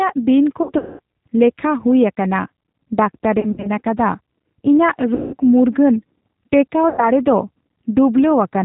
ᱫᱤᱱᱠᱚ ᱫᱚ ᱞᱮᱠᱷᱟ ᱦᱩᱭ ᱟᱠᱟᱱᱟ ᱾ ᱰᱟᱠᱛᱟᱨᱼᱮ ᱢᱮᱱ ᱟᱠᱟᱫᱟ ᱤᱧᱟᱜ ᱢᱩᱨᱜᱟᱹᱱ ᱴᱮᱠᱟᱣ ᱫᱟᱲᱮ ᱫᱚ ᱰᱩᱵᱞᱟᱹᱣ ᱟᱠᱟᱱᱟ